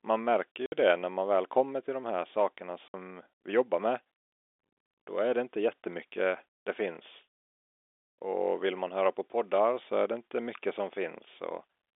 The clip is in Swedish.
man märker ju det när man väl kommer till de här sakerna som vi jobbar med. Då är det inte jättemycket det finns. Och vill man höra på poddar så är det inte mycket som finns. Och